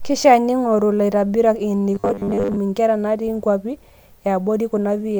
Keishaa neing'orru ilaitobirak eneiko tenetum nkera naati nkwapi eabori kuna